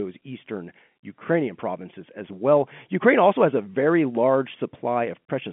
those eastern Ukrainian provinces as well. Ukraine also has a very large supply of precious